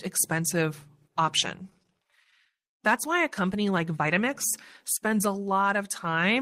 expensive option. That's why a company like Vitamix spends a lot of time